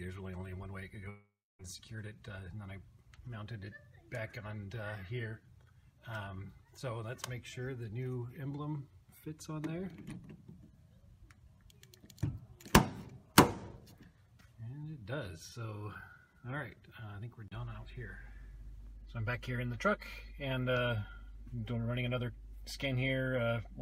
There's really only one way it could go and secured it. Uh, and then I mounted it back on uh, here. Um, so let's make sure the new emblem fits on there. And it does. So, all right, uh, I think we're done out here. So I'm back here in the truck and uh, doing running another scan here. Uh,